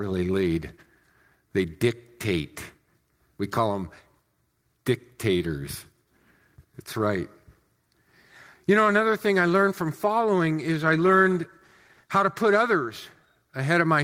really lead, they dictate. We call them dictators. That's right. You know, another thing I learned from following is I learned how to put others ahead of